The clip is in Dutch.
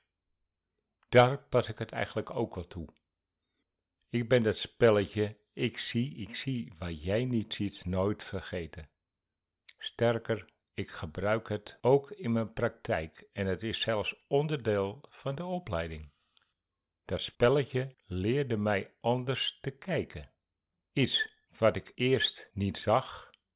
Daar pas ik het eigenlijk ook al toe. Ik ben dat spelletje ik zie, ik zie wat jij niet ziet nooit vergeten. Sterker, ik gebruik het ook in mijn praktijk en het is zelfs onderdeel van de opleiding. Dat spelletje leerde mij anders te kijken. Iets wat ik eerst niet zag,